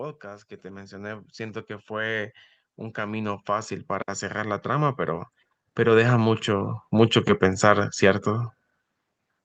podcast que te mencioné, siento que fue un camino fácil para cerrar la trama, pero, pero deja mucho, mucho que pensar, ¿cierto?